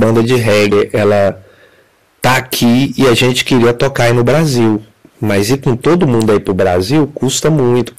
banda de reggae, ela tá aqui e a gente queria tocar aí no Brasil. Mas ir com todo mundo aí pro Brasil custa muito,